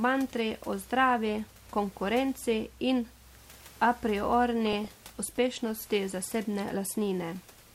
mantri o zdravi konkurenci in apriorni uspešnosti zasebne lastnine.